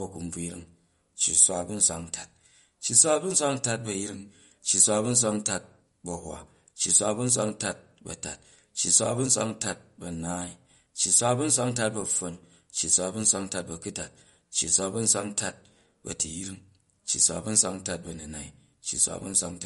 bu̱ a̱kunbvuyring cci swa bu̱ nswak ntat, cci swa bu̱ nswak ntat bu̱ a̱yring, cci swa bu̱ nswak ntat bu̱ a̱hwa, cci swa bu̱ nswak ntat bu̱ a̱tat, cci swa bu̱ nswak ntat bu̱ a̱naai, cci swa bu̱ nswak ntat bu̱ a̱pffon, cci swa bu̱ nswak ntat bu̱ a̱kutat, cci swa bu̱ nswak ntat bu̱ a̱tuyring cci swa bu̱ nswak ntat bu̱ a̱nunai, cci swa bu̱ nswak